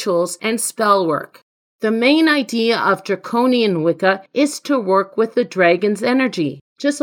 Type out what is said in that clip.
rituals and spell work. The main idea of Draconian Wicca is to work with the dragon's energy just